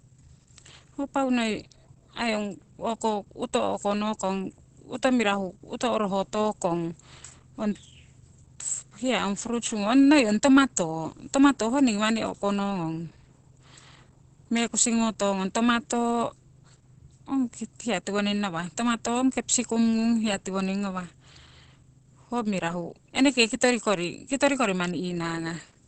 Ho pau noi aii ong uto o'ko nokong mirahu uto oroho tokong hiya noi ong fruits ngung, hiya noi ong tomato, tomato ho ningii manni o'konongong mekusing ngo tongong. Tomata ong hiya tiwoning ngawah, tomato, capsicum ngung ho hiya tiwoning ngawah ho mirahu, eneke kitori kori manni inangah.